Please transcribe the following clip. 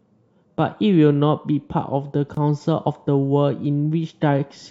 but it will not be part of the council of the world in which decisions